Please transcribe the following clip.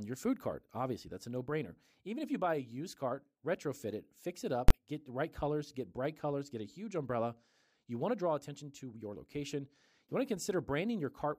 your food cart. Obviously, that's a no brainer. Even if you buy a used cart, retrofit it, fix it up, get the right colors, get bright colors, get a huge umbrella. You want to draw attention to your location. You want to consider branding your cart